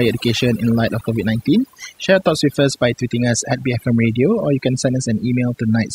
higher education in light of COVID-19. Share thoughts with us by tweeting us at BFM Radio, or you can send us an email to nightschool